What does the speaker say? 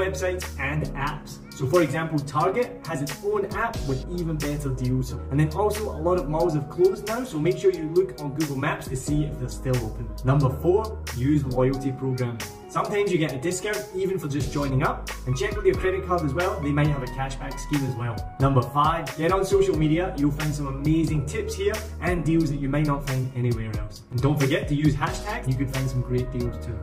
websites and apps. So for example, Target has its own app with even better deals. And then also a lot of malls have closed now, so make sure you look on Google Maps to see if they're still open. Number four, use loyalty programs. Sometimes you get a discount even for just joining up. And check with your credit card as well, they might have a cashback scheme as well. Number five, get on social media. You'll find some amazing tips here and deals that you might not find anywhere else. And don't forget to use hashtags, you could find some great deals too.